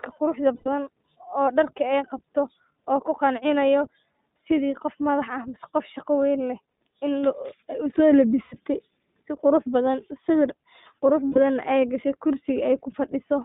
quruxdha badan oo dharka aay qabto oo ku qacinayo sidiii qoof madaax aah ama qoof shaqo weyn leeh in aay uso labisatay si qurux badan sawir qurux badan na aay gashay gursina aay ku fadiso.